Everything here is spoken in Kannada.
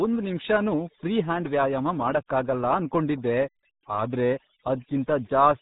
ಒಂದ್ ನಿಮ್ಷನೂ ಫ್ರೀ ಹ್ಯಾಂಡ್ ವ್ಯಾಯಾಮ ಮಾಡಕ್ಕಾಗಲ್ಲ ಅನ್ಕೊಂಡಿದ್ದೆ, ಆದ್ರೆ ಅದ್ಕಿಂತ